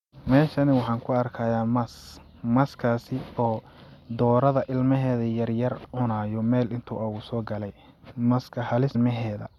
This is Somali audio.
Meshani waxaan ku arkayaa mas, maskaasi oo dhoorada ilmaheeda yaryar cunayo meel intuu ooguso gale maska halis ilmaheeda